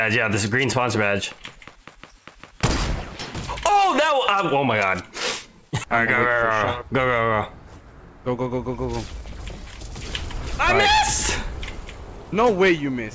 badge, yeah, this is green sponsor badge. Oh, that, uh, oh my god. Alright, go go go, go, go, go, go, go, go, go, go, I All right. missed! No way you missed.